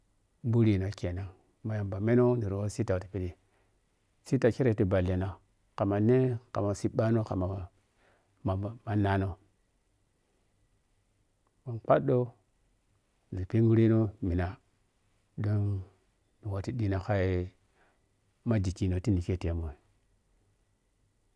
burina kenan ma yamba meno niri wor sittau ti piɗi sittau khirei ti balleno khama neī, kha cib bano khama ma mannano mau kpaɗau na penghureno mina don ni watu ɗina kai ma ghikkhino ti nikhe temoi